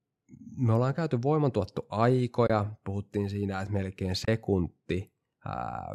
me ollaan käyty voimantuottoaikoja, puhuttiin siinä, että melkein sekunti ää,